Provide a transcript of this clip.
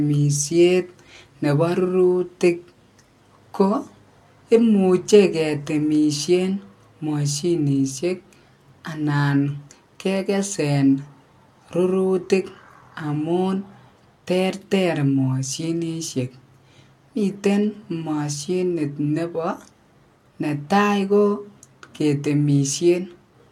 temisiet nebo rurutik ko imuche kotemishe moshinishek anan kekesen rurutik amun ter ter moshinishek miten mashinit nebo ketemishe